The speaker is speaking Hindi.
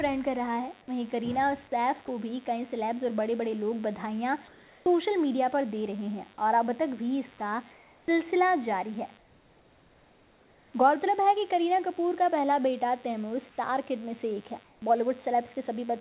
ट्रेंड कर रहा है वहीं करीना और सैफ को भी कई सेलेब्स और बड़े बड़े लोग बधाइयाँ सोशल मीडिया पर दे रहे हैं और अब तक भी इसका सिलसिला जारी है गौरतलब है कि करीना कपूर का पहला बेटा तैमूर स्टार किड में से एक है बॉलीवुड सेलेब्स के सभी बच्चों